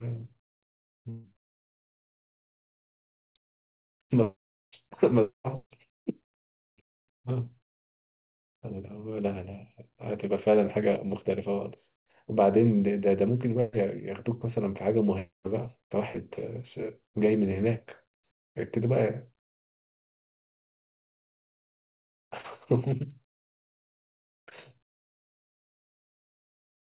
ما ما ما- أنا لا لا لا لا، هتبقى فعلا حاجة مختلفة خالص وبعدين ده ده ده ممكن بقى ياخدوك مثلا في حاجة مهمة بقى أنت واحد آه، ش- جاي من هناك ابتدي بقى